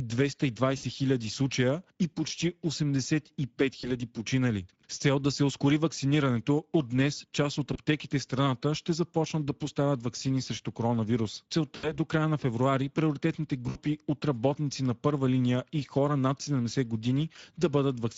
220 хиляди случая и почти 85 хиляди починали. С цел да се ускори вакцинирането, от днес част от аптеките в страната ще започнат да поставят вакцини срещу коронавирус. Целта до края на февруари приоритетните групи от работници на първа линия и хора над 70 години да бъдат